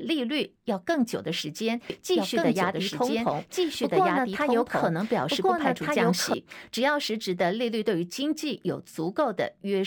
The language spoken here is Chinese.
利率，要更久的时间继续的压低通膨。不过呢，他有可能表示不排除降息，只要实质的利率对于经济有足够的约